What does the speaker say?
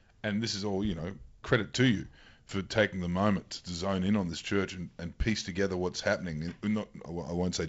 and this is all you know. Credit to you for taking the moment to zone in on this church and, and piece together what's happening. Not I won't say